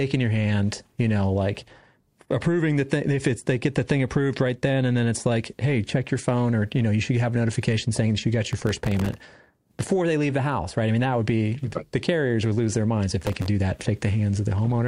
shaking your hand, you know, like approving the thing. If it's, they get the thing approved right then. And then it's like, Hey, check your phone or, you know, you should have a notification saying that you got your first payment before they leave the house. Right. I mean, that would be, the carriers would lose their minds if they can do that, shake the hands of the homeowner